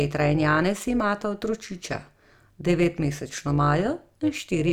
Petra in Janez imata otročiča, devetmesečno Majo in